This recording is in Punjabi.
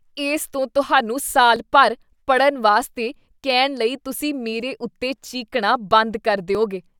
ਇਸ ਤੋਂ ਤੁਹਾਨੂੰ ਸਾਲ ਭਰ ਪੜ੍ਹਨ ਵਾਸਤੇ ਕਹਿਣ ਲਈ ਤੁਸੀਂ ਮੇਰੇ ਉੱਤੇ ਚੀਕਣਾ ਬੰਦ ਕਰ ਦਿਉਗੇ